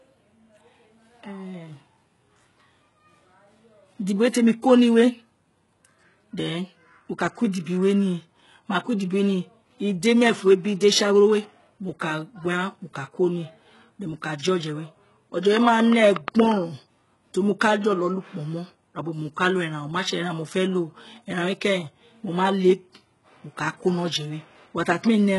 we ti emi ko ni we then, moka ko idibi we ni mo wa ko idibi ni, idimefun owun biri ide saghoro we mo ka gue ghan ni, mo ka de oje we oje we ma ne gboron tori mo ka jolo lo kpomo, mo kalo eran, o omase eran mofe lo eran we keren mo ka le, mo ka ko ni oje we ira ti mi e ne